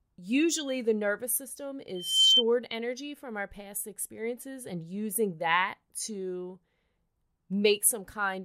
Usually, the nervous system is stored energy from our past experiences and using that to make some kind